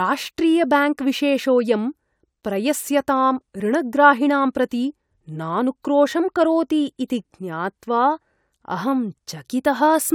राष्ट्रिय ब्याङ्क् विशेषोयं प्रयस्यतां ऋणग्राहिणां प्रति नानुक्रोशं करोति इति ज्ञात्वा अहं चकितः अस्मि।